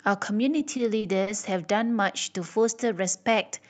our community leaders have done much to foster respect